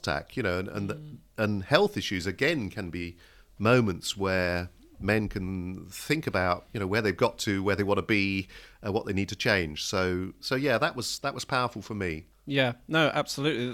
attack, you know, and and, mm. and health issues again can be moments where men can think about you know where they've got to where they want to be uh, what they need to change so so yeah that was that was powerful for me yeah no absolutely